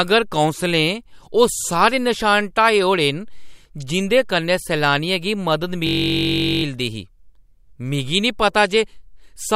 नगर कौंसलें ओह् सारे नशान हटाई ओड़े दे न जिंʼदे कन्नै सैलानियें गी मदद मिलदी ही। मिगी नेईं पता जे